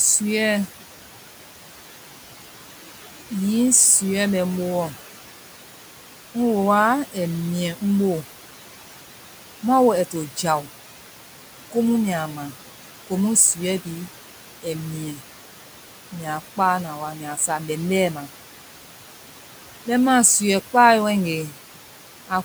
Suuɛ. Hiŋi suuɛ bɛ ŋ boɔ,ŋ woa ai miɛ ŋ bo. Ma wo ai to jao. Ko mu mɛ a ma komu suuɛ bi ai miɛ. Mɛ a kpa na wa. Mɛ a sa bɛŋdɛ ma. Bɛma suuɛ kpae wae ŋge, aa